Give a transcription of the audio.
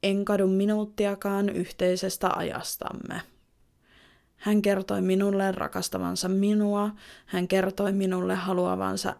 en kadu minuuttiakaan yhteisestä ajastamme. Hän kertoi minulle rakastavansa minua, hän kertoi minulle haluavansa